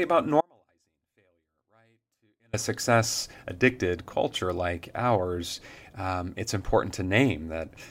about a success addicted culture like ours, um, it's important to name that